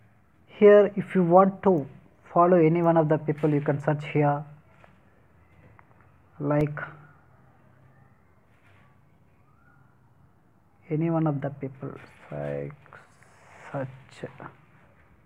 here if you want to follow any one of the people you can search here like any one of the people like search